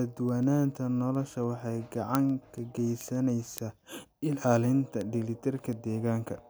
duwanaanta noolaha waxay gacan ka geysaneysaa ilaalinta dheelitirka deegaanka.